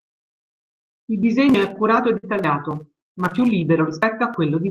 Il disegno è accurato e dettagliato, ma più libero rispetto a quello di